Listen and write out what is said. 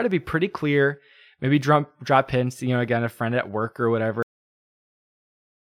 to be pretty clear, maybe drop, drop hints, you know, again, a friend at work or whatever.